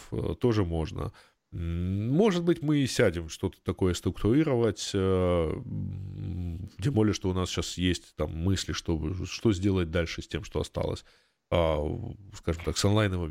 э, тоже можно. Может быть, мы и сядем что-то такое структурировать, э, тем более, что у нас сейчас есть там мысли, что, что сделать дальше с тем, что осталось, а, скажем так, с онлайновыми